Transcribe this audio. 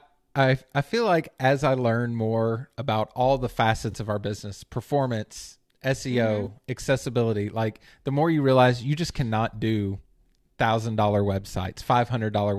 I I feel like as I learn more about all the facets of our business, performance, SEO, mm-hmm. accessibility, like the more you realize you just cannot do thousand dollar websites, five hundred dollar